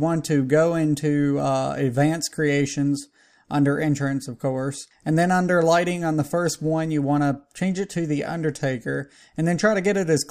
want to go into uh, Advanced Creations under entrance, of course. And then under lighting on the first one, you want to change it to the Undertaker and then try to get it as